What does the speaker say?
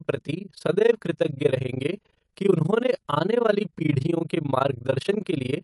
प्रति सदैव कृतज्ञ रहेंगें कि उन्होंने आने वाली पीढ़ियों के मार्गदर्शन के लिए